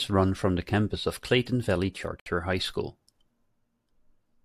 is run from the campus of Clayton Valley Charter High School.